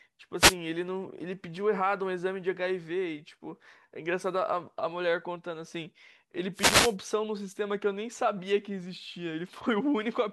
Tipo assim, ele não, ele pediu errado um exame de HIV e, tipo, é engraçado a, a mulher contando assim, ele pediu uma opção no sistema que eu nem sabia que existia. Ele foi o único a